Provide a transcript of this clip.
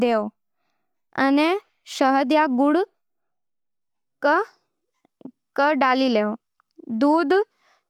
अने शहद या गुड़ नी जगह ले। दूध